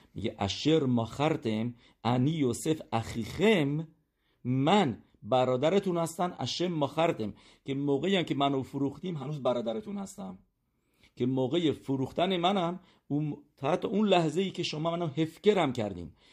میگه اشر ماخرتم انی یوسف اخیخم من برادرتون هستن اشم ماخرتم که موقعی هم که منو فروختیم هنوز برادرتون هستم که موقع فروختن منم اون تا اون لحظه ای که شما منو هفکرم کردین